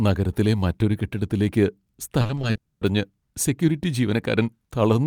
നഗരത്തിലെ മറ്റൊരു കെട്ടിടത്തിലേക്ക് സ്ഥലംമാറ്റിയതറിഞ്ഞ് സെക്യൂരിറ്റി ജീവനക്കാരൻ തളർന്നുപോയി.